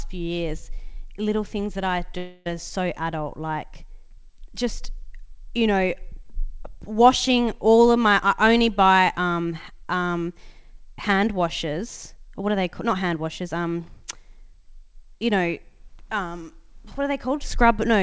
few years little things that I is so adult, like just you know, washing all of my. I only buy um um hand washers. What are they called? Not hand washers. Um, you know, um, what are they called? Scrub? No.